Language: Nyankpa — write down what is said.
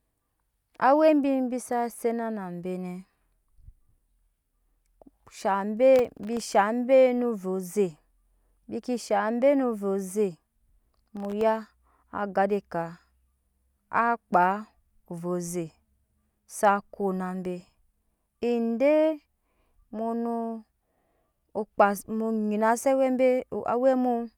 awɛ bi bisa zena na be nɛ oshaŋ be no owe ze muya a gan de kaa akpaa ovɛ ze za kona be ede muno kpee ze mu nyina wɛbe awɛ ma